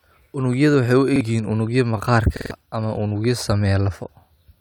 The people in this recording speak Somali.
Unugyadu waxay u eg yihiin unugyo maqaarka ama unugyo sameeya lafo.